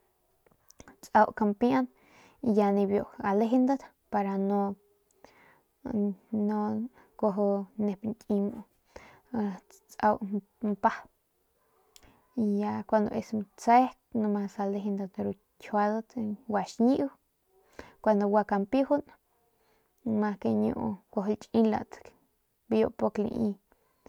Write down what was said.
ya kampian y ya nalejendat para ya no nalejeng y nip tsau mpa y ya kun es matse lejendat kjiuadat guaxñiu njuande gua kampijun mas kañiu kuajau lachilat biu pik lai.